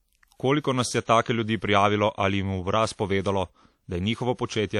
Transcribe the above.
Koliko nas je take ljudi prijavilo ali jim v obraz povedalo, da je njihovo početje